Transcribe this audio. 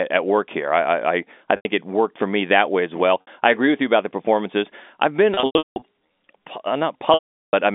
at work here. I, I, I think it worked for me that way as well. I agree with you about the performances. I've been a little, uh, not puzzled, but I